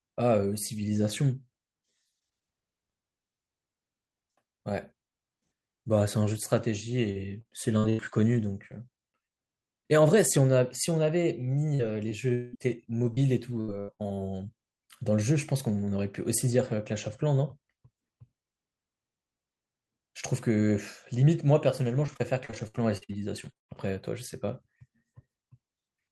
Ah, euh, Civilisation. Ouais. Bah, c'est un jeu de stratégie et c'est l'un des plus connus, donc. euh. Et en vrai, si on a, si on avait mis euh, les jeux té- mobiles et tout euh, en, dans le jeu, je pense qu'on aurait pu aussi dire euh, Clash of Clans, non? Je trouve que, pff, limite, moi, personnellement, je préfère Clash of Clans à Civilization. Après, toi, je sais pas.